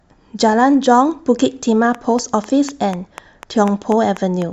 Jalan Jong Bukit Timah Post Office and Tiong Poh Avenue